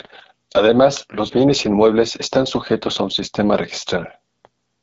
Además, los bienes inmuebles están sujetos a un sistema registral.